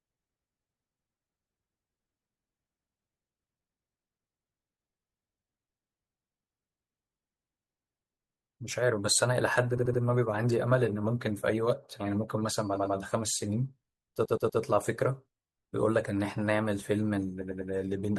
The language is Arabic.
مش عارف بس انا الى حد ما بيبقى عندي امل ان ممكن في اي وقت يعني ممكن مثلا بعد خمس سنين تطلع فكره بيقول لك ان احنا نعمل فيلم ل- لبين